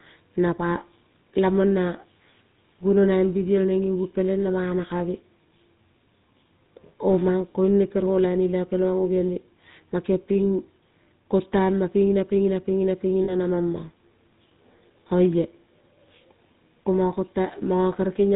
na gononai be biel neng evong peleng na mana kave omang koing neng kere ngo loini lemang peleng mango biaini, mang keong ping kontainma pengina, pengina, pengina, pengina namang mong. Oia ko manga kontai manga kere ke